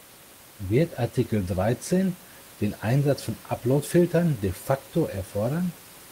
Wird Artikel Dreizehn den Einsatz von Upload-Filtern de facto erfordern?